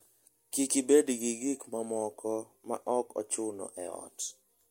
Kik ibed gi gik mamoko ma ok ochuno e ot.